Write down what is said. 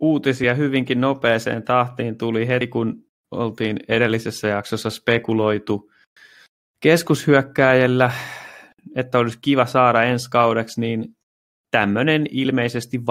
uutisia hyvinkin nopeeseen tahtiin. Tuli heti, kun oltiin edellisessä jaksossa spekuloitu keskushyökkääjällä, että olisi kiva saada ensi kaudeksi, niin tämmöinen ilmeisesti